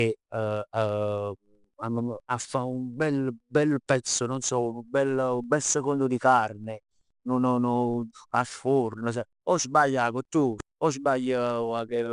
'a fa un bel bel pezzo non so un bel bel secondo di carne, nu nu nu a forno, o sbagli 'a cottur, o sbaglio che lo